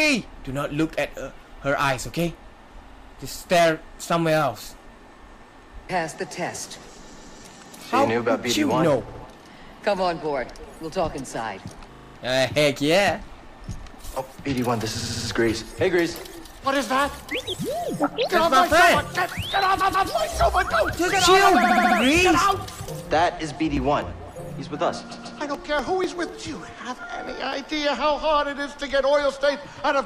Do not look at uh, her eyes, okay? Just stare somewhere else. Pass the test. How you knew about BD1? You know? Come on board. We'll talk inside. Uh, heck yeah. Oh, BD1, this is Greez. Hey, Greez. What is that? Get That's off my, sofa! Get, off my sofa! get chill, out Greez! Get out! That is BD1. He's with us. I don't care who he's with. Do you have any idea how hard it is to get oil stains out of